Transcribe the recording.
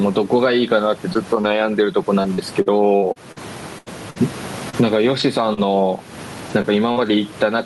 もうどこがいいかなってずっと悩んでるとこなんですけど、なんかヨシさんの、なんか今まで行った中